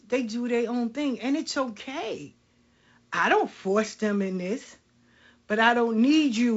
they do their own thing, and it's okay. I don't force them in this, but I don't need you